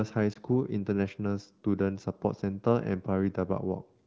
High School International Students Support Centre and Pari Dedap Walk